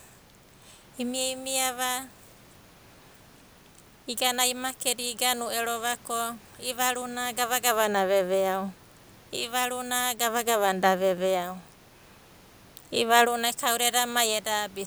Imia imiava igana i makedi i;ivaruna gagava na veveau, i'ivaruna gava gavana veveai, i'ivaruna gavagava na da veveau. I'ivaruna kauda eda mai eda